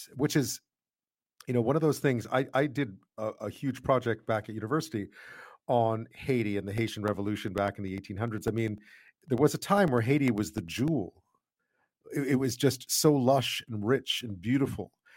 which is, you know, one of those things. I, I did a, a huge project back at university on Haiti and the Haitian Revolution back in the 1800s. I mean, there was a time where Haiti was the jewel. It, it was just so lush and rich and beautiful.